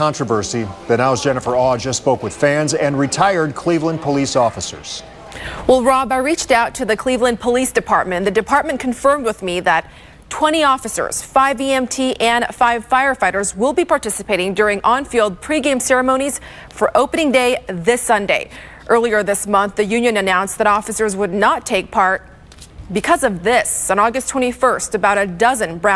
controversy. The Now's Jennifer Auh just spoke with fans and retired Cleveland police officers. Well, Rob, I reached out to the Cleveland Police Department. The department confirmed with me that 20 officers, 5 EMT, and 5 firefighters will be participating during on-field pregame ceremonies for opening day this Sunday. Earlier this month, the union announced that officers would not take part because of this. On August 21st, about a dozen Browns